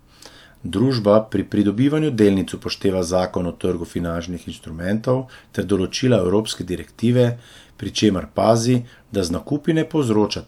Družba pri pridobivanju delnic upošteva zakon o trgu finančnih instrumentov ter določila evropske direktive, pri čemer pazi, da z nakupi ne povzroča